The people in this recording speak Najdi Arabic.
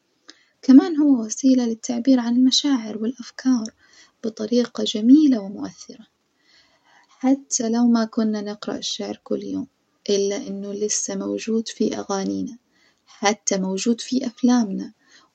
كمان هو وسيلة للتعبيرعن المشاعر والأفكار بطريقة جميلة ومؤثرة، حتى لو ماكنا نقرأ الشعر كل يوم إلا إنه لسة موجود في أغانينا حتى موجود في أفلامنا